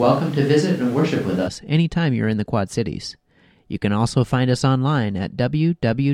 welcome to visit and worship with us anytime you're in the Quad Cities. You can also find us online at